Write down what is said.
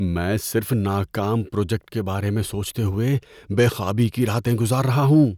میں صرف ناکام پروجیکٹ کے بارے میں سوچتے ہوئے بے خوابی کی راتیں گزار رہا ہوں۔